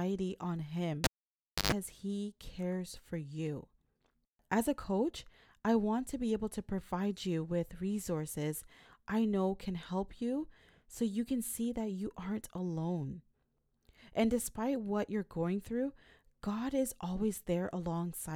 on him because he cares for you. As a coach, I want to be able to provide you with resources I know can help you so you can see that you aren't alone. And despite what you're going through, God is always there alongside